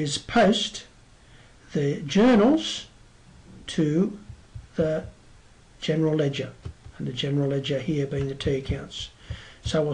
is post the journals to the general ledger, and the general ledger here being the T accounts. So we'll